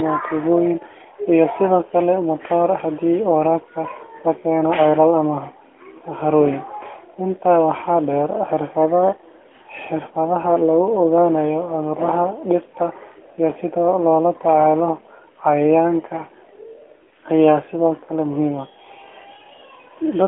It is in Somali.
ama tuubooyin, iyo sidoo kale matoor haddii waraabka la keeno ceelal ama harooyin. Intaa waxaa dheer, xirfadaha lagu ogaanayo cudurrada dhirta iyo sida loola tacaalo cayayaanka ayaa sidoo kale muhiim ah.